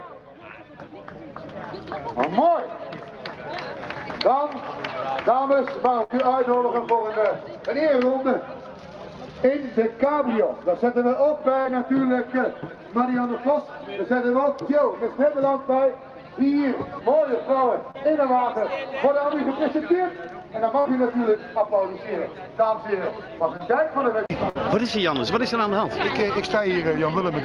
Oh, mooi! Dan, dames, mag ik u uitnodigen voor een, eh, een eerronde in de cabrio. Daar zetten we ook bij natuurlijk eh, Marianne Vos. Daar zetten we ook Joe met Nederland bij hier mooie vrouwen in de wagen worden al u gepresenteerd. En dan mag u natuurlijk applaudisseren. Dames en heren, een van de Wat is er Jannes? Wat is er aan de hand? Ik, eh, ik sta hier eh, Jan Willem met